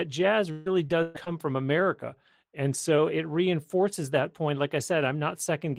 jazz really does come from America. And so it reinforces that point. Like I said, I'm not second